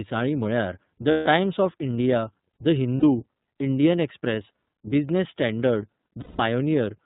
दिसाळीं म्हळ्यार the Times of India, the Hindu, Indian Express, Business Standard, the pioneer,